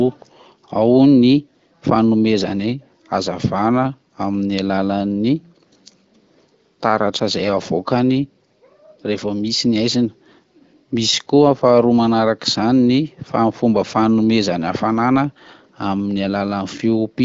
roa ao ny fanomezany hazavana amin'ny alalan'ny taratra izay avaokany revo misy ny haizina misy koa faharoa manarak'izany ny fomba fanomezany hafanana amin'ny alalan'ny fiompina